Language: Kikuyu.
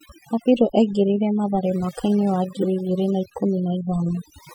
Kabiru aingĩrire Mathare mwakainĩ wa ngiri igĩrĩ na ikũmi na ithano.